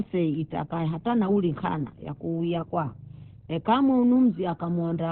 yose itakaye hata nauli nkana ya kuuya kwao, ekamwe hunumzi akamwondaanda,